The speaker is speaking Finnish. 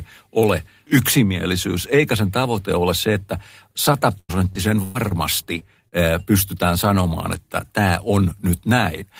ole yksimielisyys, eikä sen tavoite ole se, että sataprosenttisen varmasti pystytään sanomaan, että tämä on nyt näin,